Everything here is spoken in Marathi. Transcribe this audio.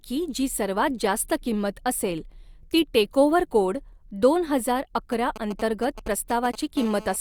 जी सर्वात जास्त किंमत असेल ती टेकओव्हर कोड दोन हजार अकरा अंतर्गत प्रस्तावाची किंमत